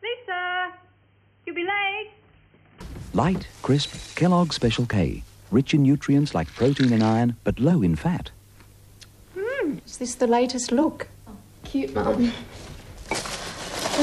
You'll be late. Light, crisp, Kellogg's Special K. Rich in nutrients like protein and iron, but low in fat. Mmm, is this the latest look? Oh, cute, Mum. I'm